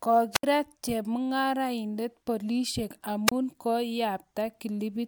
kokirat chepmnngarain polishek amu kuiyapta clipit